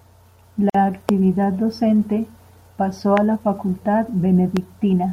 La actividad docente pasó a la facultad benedictina.